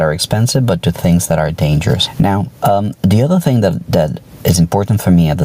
are expensive, but to things that are dangerous. Now, um, the other thing that, that is important for me at the